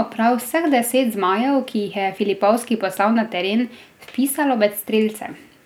prav vseh deset zmajev, ki jih je Filipovski poslal na teren, vpisalo med strelce.